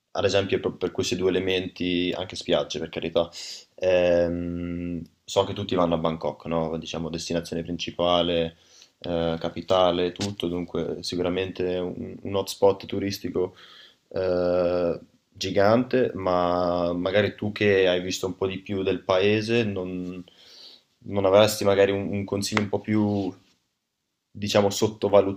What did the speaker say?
ad esempio proprio per questi due elementi, anche spiagge per carità, ehm, so che tutti vanno a Bangkok, no? Diciamo destinazione principale, eh, capitale, tutto, dunque sicuramente un, un hotspot turistico eh, gigante, ma magari tu che hai visto un po' di più del paese non, non avresti magari un, un consiglio un po' più, diciamo, sottovalutato.